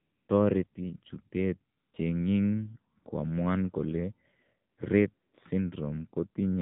Toreti chutet cheng'ing koamuan kole Rett syndrome kotinye